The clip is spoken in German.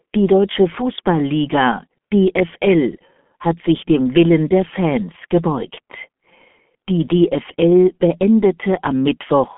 Die Deutsche Fußballliga DFL hat sich dem Willen der Fans gebeugt. Die DFL beendete am Mittwoch